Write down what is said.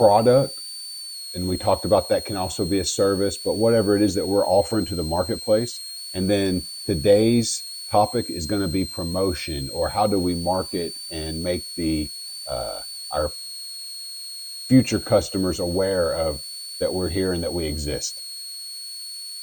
product, and we talked about that can also be a service, but whatever it is that we're offering to the marketplace. And then today's topic is going to be promotion or how do we market and make the uh, our future customers aware of that we're here and that we exist